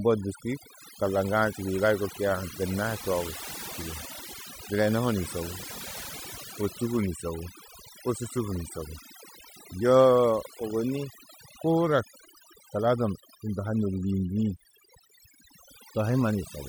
dûski kalaŋgaa-ã du čûku yiga yugurkiã gunna ha čoobu čidi. Direnu hu ni yusobú, ôtu hu ni yusobú, ôsusu hu ni yusobú, yoo ôwonni kuur a kuladum tunda ha nûridiyindĩ to hi mannu yusobú.